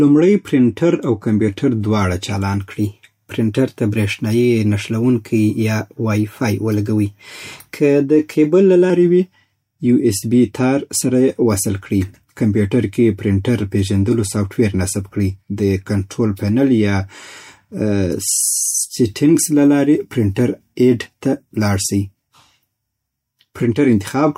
لومړی پرنټر او کمپیوټر دواړه چالان کړئ. پرنټر ته بریښنايي نښلونکی یا وائي فای ولګوئ. که د کيبل له لارې وي، يو‌ اېس‌ بي تار سره یې وصل کړئ. کمپیوټر کې پرنټر پېژندلو سافټویر نصب کړئ. د کنټرول پینل یا سېټنګس له لارې پرنټر ایډ ته لاړ شئ. پرنټر انتخاب